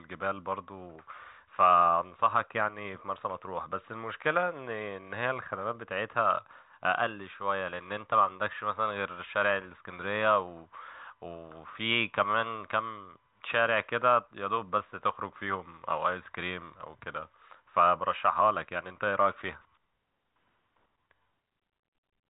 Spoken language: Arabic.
والجبال برضه فأنصحك يعني في مرسى مطروح بس المشكلة إن إن هي الخدمات بتاعتها أقل شوية لأن أنت ما عندكش مثلا غير شارع الإسكندرية و... وفي كمان كم شارع كده يا دوب بس تخرج فيهم أو آيس كريم أو كده فبرشحها لك يعني أنت إيه رأيك فيها؟